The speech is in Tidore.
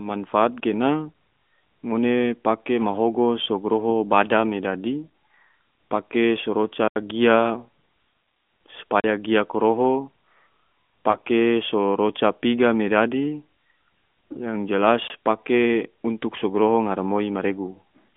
manfaat gena ngone pake mahogo so kroho bada me dadi, pake roca gia supaya gia koroho, pake so roca piga me dadi, yang jelas pake untuk so koroho garamoi ma regu